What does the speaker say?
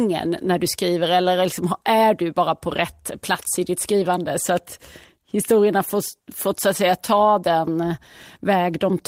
när du skriver eller liksom, är du bara på rätt plats i ditt skrivande så att historierna får, fått så att säga ta den väg de